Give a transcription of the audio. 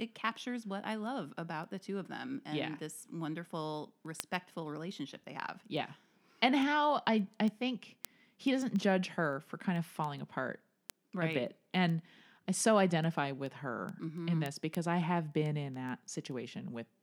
it captures what I love about the two of them and yeah. this wonderful, respectful relationship they have. Yeah, and how I I think he doesn't judge her for kind of falling apart right. a bit, and I so identify with her mm-hmm. in this because I have been in that situation with